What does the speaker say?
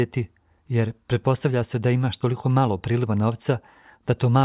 jer pretpostavlja se da imaš toliko malo priliva novca, da to